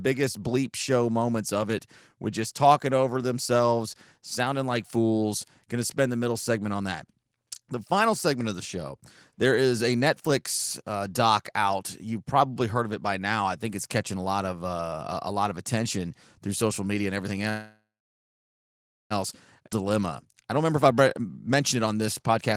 biggest bleep show moments of it with just talking over themselves, sounding like fools. Going to spend the middle segment on that the final segment of the show, there is a Netflix uh, doc out. You've probably heard of it by now. I think it's catching a lot of uh, a lot of attention through social media and everything else. Dilemma. I don't remember if I bre- mentioned it on this podcast